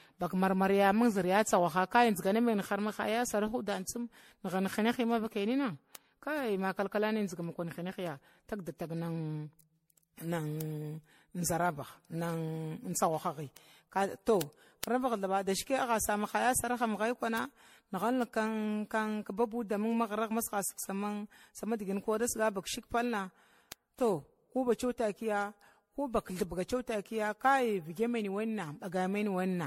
Bak marmariya ung zərya tsagwaha kai zigana mainin har mahaya ya saraha udan tsum naganig hinahia dənvakai nina kai ma kal kalan biziganhinahini tagdatag zarabaha nin nin tsagaha, to girava dashike sama kisa ya saraha am gai kuna nigal nig kan kan babuda masiga sig daman digina komaga siga ba shig palla, to koba cəwa takiya ko thbga cewa takiya kai vigimain wanna wanna